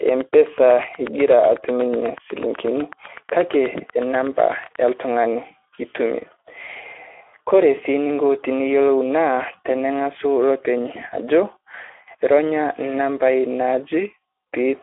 Mpesa igira atumunyie silingini kake e namba oltung'ani. Kore sii ninko teniyiolu naa tenang'asu lopeny ajo, ironya nambai naaje pitum